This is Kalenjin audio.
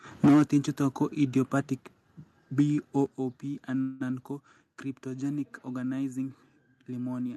Nootin chutok kou idiopathic BOOP anan ko cryptogenic organizing pneumonia.